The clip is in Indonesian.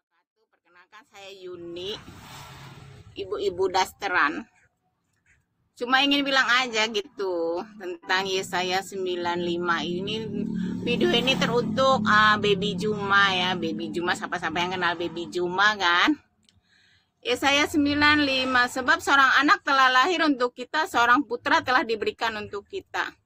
wabarakatuh Perkenalkan saya Yuni Ibu-ibu dasteran Cuma ingin bilang aja gitu Tentang Yesaya ya 95 Ini video ini teruntuk uh, ah, Baby Juma ya Baby Juma siapa-siapa yang kenal Baby Juma kan Yesaya ya, 95 Sebab seorang anak telah lahir untuk kita Seorang putra telah diberikan untuk kita